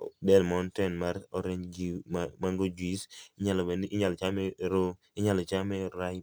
delmonte mar orange juice mar mango juice, inyalo bedo ni inyal chame raw, inyalo chame ka en ripe,